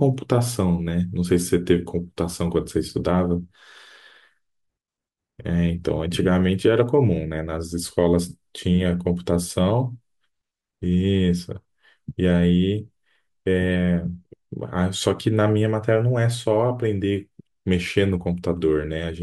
computação, né? Não sei se você teve computação quando você estudava. É, então, antigamente era comum, né? Nas escolas tinha computação, isso. E aí, é, ah, só que na minha matéria não é só aprender mexer no computador, né? A